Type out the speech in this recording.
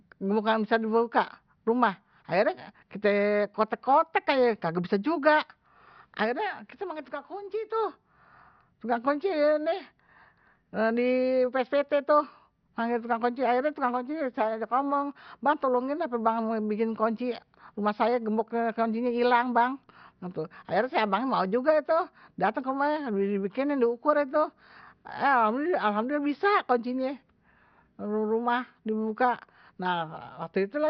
gembok ga bisa dibuka rumah, akhirnye kite kotek kotek aje ga bisa juga, akhirnye kite manggil tukang kunci tuh, tukang kunci di pspt tuh, akhirnye tukang kunci saye ajak ngomong, bang tulungin ngape bang bikinin kunci di pspt tuh manggil tukang kunci, akhirnye tukang kuncinye saya ajak ngomong, bang tulungin ngape bang bikini kunci rumah saya gemboknye kuncinye hilang bang, akhirnye abangnye mao juga tuh datang ke rumah dibikinin diukur tuh. eh alhamdulillah bisa kuncinye rumah dibuka, nah waktu itu